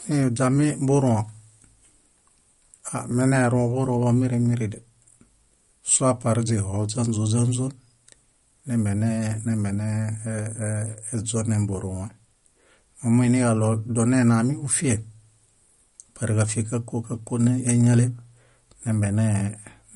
niźami burũõ, aɂ menerũ buruḃõ mirimiride sua par źihoo źánźuon źánźuon mbene mbene e- e- źone buruẽ. Momuiniġaɭo donenami kúfien, par káfie kákuo kakuon éñale